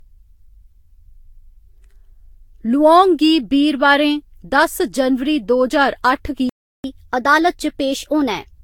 लुऔंग गी बीरवारें दस जनवरी, दो ज्हार अट्ठ गी अदालत च पेश होना ऐ।